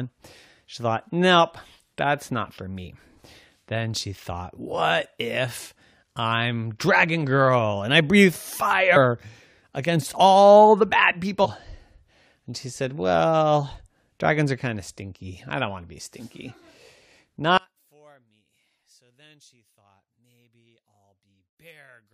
She thought, nope, that's not for me. Then she thought, what if I'm Dragon Girl and I breathe fire against all the bad people? And she said, well, Dragons are kind of stinky. I don't want to be stinky. Not for me. So then she thought, maybe I'll be bear